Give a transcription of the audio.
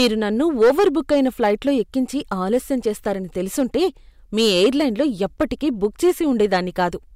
మీరు నన్ను ఓవర్బుక్ అయిన ఫ్లైట్లో ఎక్కించి ఆలస్యం చేస్తారని తెలిసుంటే మీ ఎయిర్లైన్లో ఎప్పటికీ బుక్ చేసి ఉండేదాన్ని కాదు.